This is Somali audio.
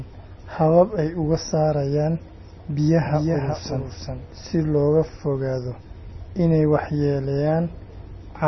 habab ay uga saarayaan biyaha urursan si looga fogaado inay waxyeeleeyaan